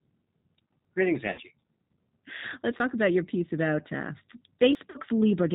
Greetings, Angie. Let's talk about your piece about uh, Facebook's Libra